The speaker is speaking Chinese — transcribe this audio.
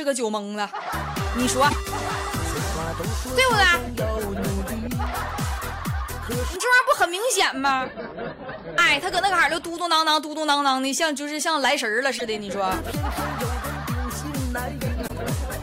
个酒蒙子？你说对不对？你这玩意不很明显吗？哎，他搁那嘎就嘟嘟囔囔、嘟嘟囔囔的，像就是像来神儿了似的，你说？